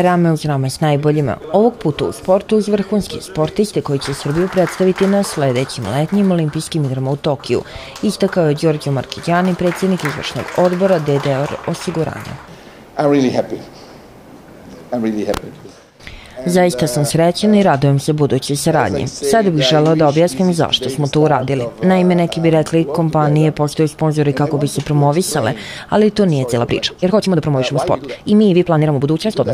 rame uz rame s najboljima. Ovog puta u sportu uz vrhunski sportiste koji će Srbiju predstaviti na sledećim letnjim olimpijskim igrama u Tokiju. Istakao je Đorđe Markeđani, predsjednik izvršnog odbora DDR osiguranja. I'm really happy. I'm really happy. Zaista sam srećena i radujem se budućoj saradnji. Sada bih želeo da objasnim zašto smo to uradili. Naime, neki bi rekli kompanije postaju sponzori kako bi se promovisale, ali to nije cijela priča, jer hoćemo da promovišemo sport. I mi i vi planiramo budućnost, odnosno